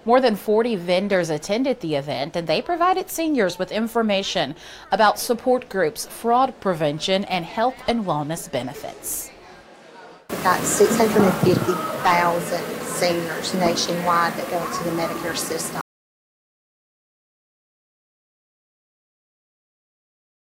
More than 40 vendors attended the event and they provided seniors with information about support groups, fraud prevention, and health and wellness benefits. We got 650,000 seniors nationwide that go into the Medicare system.